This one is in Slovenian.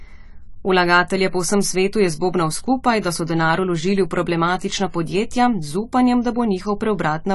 Vlagatelje po vsem svetu je zbobnal skupaj, da so denar vložili v problematična podjetja z upanjem, da bo njihov preobrat